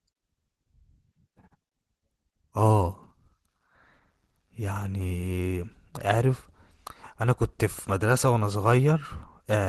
اه يعني عارف انا كنت في مدرسه وانا صغير